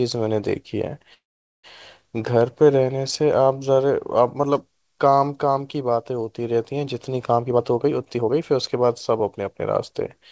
चीज़ मैंने देखी है घर पे रहने से आप जरा आप मतलब काम काम की बातें होती रहती हैं जितनी काम की बात हो गई उतनी हो गई फिर उसके बाद सब अपने अपने रास्ते